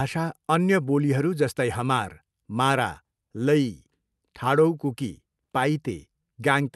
भाषा अन्य बोलीहरू जस्तै हमार, मारा, लैई, ठाडोउ कुकी, पाइते, गाङ्ते